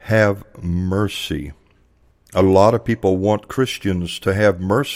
have mercy. A lot of people want Christians to have mercy